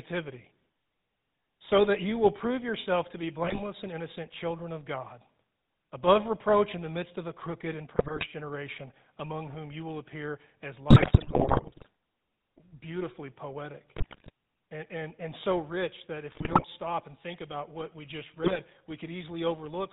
negativity, so that you will prove yourself to be blameless and innocent children of God, above reproach in the midst of a crooked and perverse generation, among whom you will appear as lights in the world beautifully poetic and, and, and so rich that if we don't stop and think about what we just read, we could easily overlook